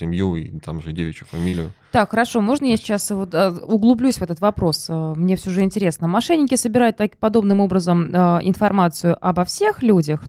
семью и там же девичью фамилию. Так, хорошо, можно есть... я сейчас вот э, углублюсь в этот вопрос? Э, мне все же интересно. Мошенники собирают так, подобным образом э, информацию обо всех людях,